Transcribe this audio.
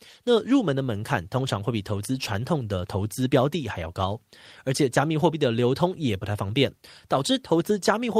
那入门的门槛通常会比投资传统的投资标的还要高，而且加密货币的流通也不太方便，导致投资加密货